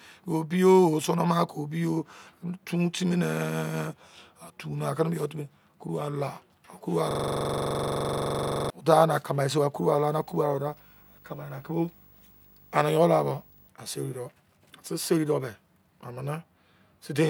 Tun timi ne kuruware la. Aniyo la